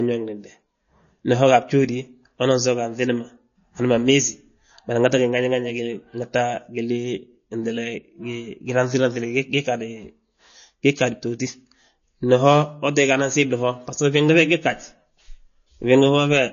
banyooŋdide, ndi ho ga a bjóodi hona soog anŧidni ma, anaman meesi. Bari ngette ginŋañi ŋañi gi de, ngetta, gwili giranŧi ranŧi rafile, gii ggaadi btooti nafa. Wo teeg anan siimli ho, basgo fyende fef gaaj, fyeŋde foo fe,